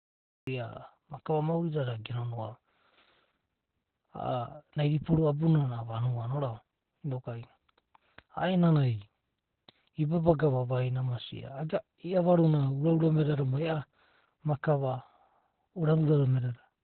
Kamasia, makava mauri dada genonoa’va. a’a naida ipuru abunana a’anana vanua na, oraosana va. Inoku ai a’aenanai ibabaga vavaina amasia iagana uraura meda da mai makava uraurame dada